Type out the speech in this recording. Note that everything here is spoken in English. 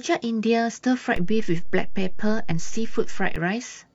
Rojak India Stir Fry Beef with Black Pepper and Seafood Fried Rice